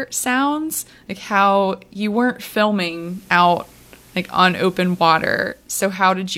sounds, like how you weren't filming out like on open water. So how did